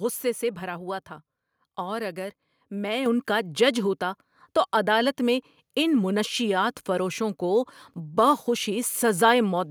غصے سے بھرا ہوا تھا اور اگر میں ان کا جج ہوتا تو عدالت میں ان منشیات فروشوں کو بخوشی سزائے موت